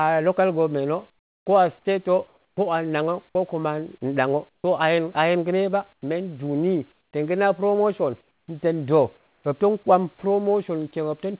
a local government ho, ko kuma nnang ho, so a hen ga̱me ba men nduni, tong ga̱ na promotion tong da̱, muop tong kwam promotion ntieem, muop tong